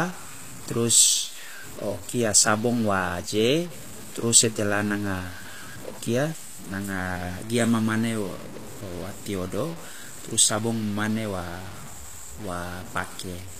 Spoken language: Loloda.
trus o kia sabun waje trus setelah nanga o kia nanga gia ma mane wo- wa tiodo trus sabong mane wa wa pake